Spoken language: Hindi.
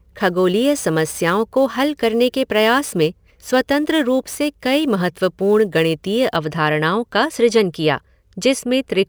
खगोलीय समस्याओं को हल करने के प्रयास में स्वतंत्र रूप से कई महत्वपूर्ण गणितीय अवधारणाओं का सृजन किया जिसमें